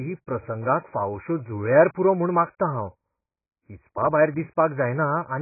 प्रसंगाक फावोश्यो जुळ्ळ्यार पुरो म्हूण मागतां हांव. हिसपाभायर दिसपाक जायना आनी